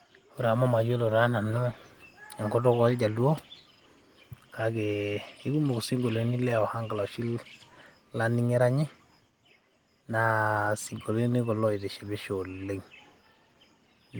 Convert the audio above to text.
Ore amu mayiolo taa nanu enkutuk oljaluo kake ke kumok ising'olioti le Ohang'ala oshi laning' eranyi naa sing'oliotin kulo oitishipisho oleng'.